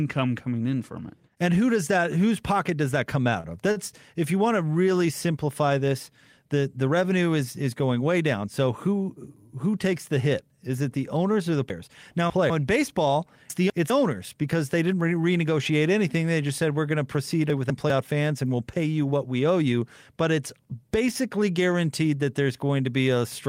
income coming in from it. And who does that whose pocket does that come out of? That's if you want to really simplify this, the the revenue is is going way down. So who who takes the hit? Is it the owners or the players? Now in baseball, it's the owners because they didn't re- renegotiate anything. They just said we're going to proceed and play without fans and we'll pay you what we owe you, but it's basically guaranteed that there's going to be a strike